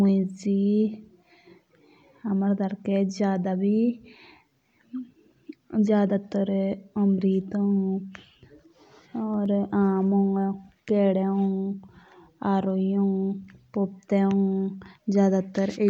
मुंज हमारे धारके तो ये होन। अमृत, शेब, आम होन लाईची